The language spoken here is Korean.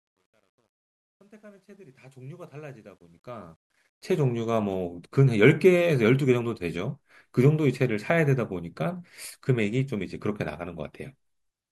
하는 거에 따라서, 선택하는 채들이 다 종류가 달라지다 보니까 채 종류가 뭐 근한 10개에서 12개 정도 되죠. 그 정도의 채를 사야 되다 보니까 금액이 좀 이제 그렇게 나가는 것 같아요.